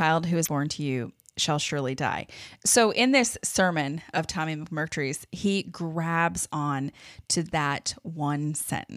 child who is born to you shall surely die. So, in this sermon of Tommy McMurtry's, he grabs on to that one sentence